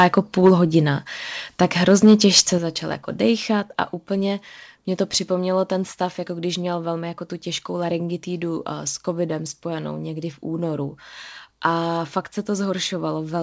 jako půl hodina, tak hrozně těžce začal jako dejchat a úplně mě to připomnělo ten stav, jako když měl velmi jako tu těžkou laryngitídu eh, s covidem spojenou někdy v únoru. A fakt se to zhoršovalo velmi,